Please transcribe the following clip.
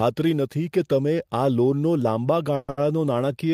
ખાતરી નથી કે તમે આ લોનનો લાંબા ગાળાનો નાણાકીય